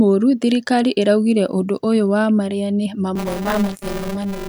mũrũ thĩrĩkarĩ ĩraũgĩre ũndũ ũyũ wa Marĩa nĩ mamwe ma mathĩna manene